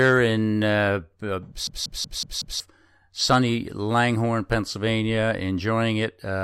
here in uh, uh, sunny Langhorne, Pennsylvania. Enjoying it.